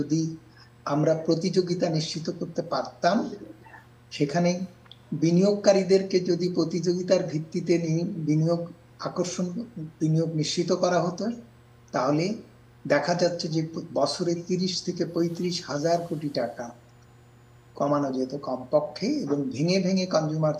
যদি আমরা প্রতিযোগিতা নিশ্চিত করতে পারতাম সেখানে বিনিয়োগকারীদেরকে যদি প্রতিযোগিতার ভিত্তিতে বিনিয়োগ আকর্ষণ বিনিয়োগ নিশ্চিত করা হতো তাহলে দেখা যাচ্ছে যে বছরে তিরিশ থেকে পঁয়ত্রিশ হাজার কোটি টাকা কমানো যেত কমপক্ষে এবং ভেঙে ভেঙে কনজিউমার্স